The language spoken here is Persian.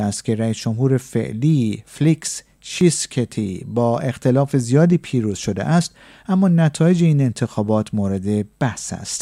است که رئیس جمهور فعلی فلیکس شیسکتی با اختلاف زیادی پیروز شده است اما نتایج این انتخابات مورد بحث است.